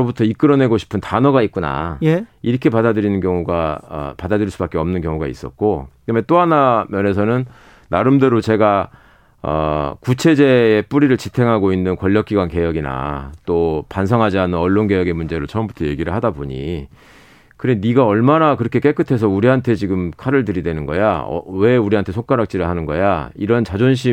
나로부터 이끌어내고 싶은 단어가 있구나. 예? 이렇게 받아들이는 경우가 어, 받아들일 수밖에 없는 경우가 있었고 그다음에 또 하나 면에서는 나름대로 제가 어, 구체제의 뿌리를 지탱하고 있는 권력기관 개혁이나 또 반성하지 않는 언론 개혁의 문제를 처음부터 얘기를 하다 보니 그래 네가 얼마나 그렇게 깨끗해서 우리한테 지금 칼을 들이대는 거야 어, 왜 우리한테 손가락질을 하는 거야 이런 자존심을